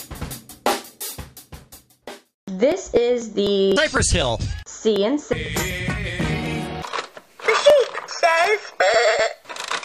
This is the Cypress Hill. CNC.